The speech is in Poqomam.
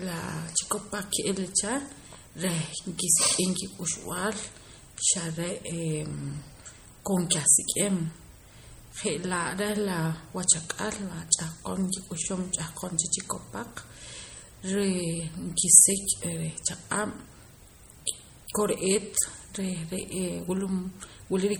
la chikopaq ki'ilacha reh nkisik'im kik'uxb'aal xaa re'ee koon kah sik'im je'laa reh la wach ak'al va ch'ahqom nkik'uxum ch'ahqon cha chikopaq reh nkisik' reh chaq'ab' kore'eet reh re'ee wula wila